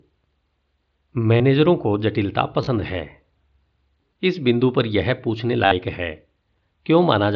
मैनेजरों को जटिलता पसंद है इस बिंदु पर यह पूछने लायक है क्यों माना